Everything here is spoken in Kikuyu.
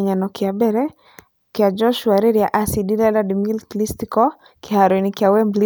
kĩmenyano kĩa mbere kĩa Joshua rĩrĩa acindire Wladimir Klistchko kĩharoinĩ kĩa Wembley